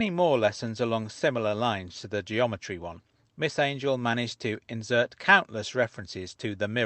more lessons along similar lines to the geometry one. Miss Angel managed to insert countless references to the mirror